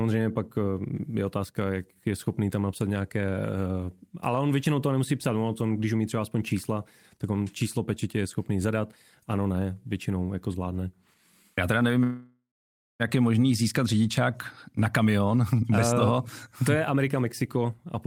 samozřejmě pak eh, je otázka, jak je schopný tam napsat nějaké, eh, ale on většinou to nemusí psát, on, on když umí třeba aspoň čísla, tak on číslo pečetě je schopný zadat, ano, ne, většinou jako zvládne. Já teda nevím, jak je možný získat řidičák na kamion bez uh, toho. to je Amerika, Mexiko a